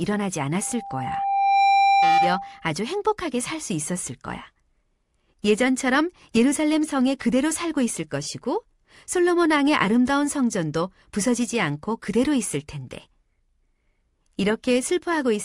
일어나지 않았을 거야. 오히려 아주 행복하게 살 수 있었을 거야. 예전처럼 예루살렘 성에 그대로 살고 있을 것이고 솔로몬 왕의 아름다운 성전도 부서지지 않고 그대로 있을 텐데. 이렇게 슬퍼하고